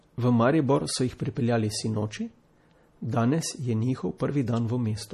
V Maribor so jih pripeljali sinoči, danes je njihov prvi dan v mestu.